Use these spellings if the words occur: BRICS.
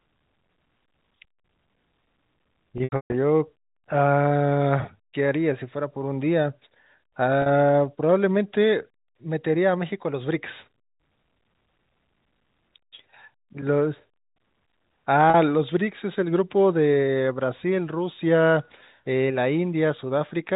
Híjole, yo, ah, ¿qué haría si fuera por un día? Ah, probablemente metería a México a los BRICS. Ah, los BRICS es el grupo de Brasil, Rusia, eh, la India, Sudáfrica,